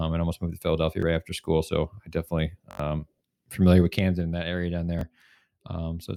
and almost moved to Philadelphia right after school. So I definitely um, familiar with Camden, that area down there. Um, so it's